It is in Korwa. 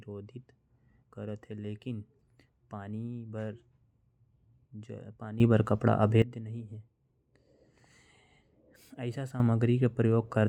संपक म आय ले प्रभावित नइ होवय। तरल वाटरप्रूफ सामग्री ले नइ